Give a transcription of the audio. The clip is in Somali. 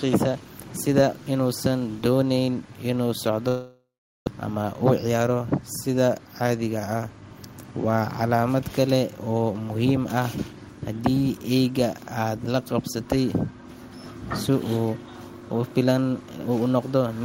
sida inuusan dooneynin inuu socdo ama uu u ciyaaro sida caadiga ah, waa calaamad kale oo muhiim ah. Haddii eeyga aad la qabsatay uu si lama filaan ah u noqdo mid